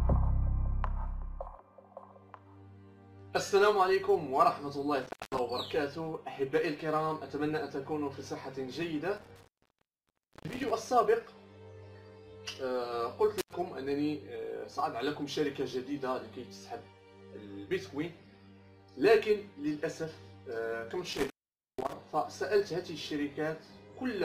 السلام عليكم ورحمة الله وبركاته أحبائي الكرام أتمنى أن تكونوا في صحة جيدة السابق آه، قلت لكم أنني صعد آه، عليكم شركة جديدة لكي تسحب البيتكوين لكن للأسف آه، كما فسألت هذه الشركات